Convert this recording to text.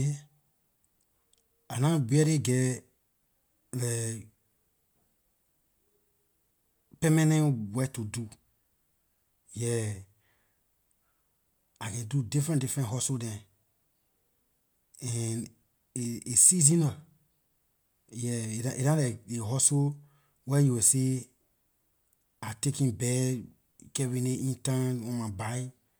I nah really geh like permanent work to do, yeah I can do different different hustle dem and aay seasonal, yeah, aay nah like ley hustle where you will say I taking bag carrying it in town on my back